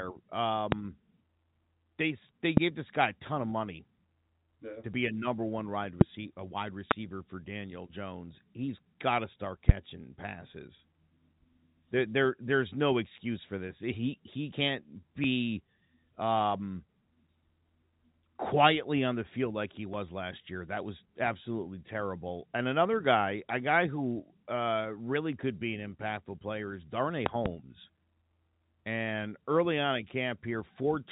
Um, they they gave this guy a ton of money yeah. to be a number one wide receiver, a wide receiver for Daniel Jones. He's got to start catching passes. There, there, there's no excuse for this. He he can't be um, quietly on the field like he was last year. That was absolutely terrible. And another guy, a guy who uh, really could be an impactful player is Darnay Holmes. And early on in camp here, four